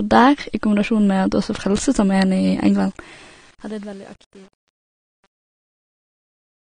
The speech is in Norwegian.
der, i kombinasjon med at også Frelsesarmeen i England hadde et veldig aktivt brassband-miljø, oppstod det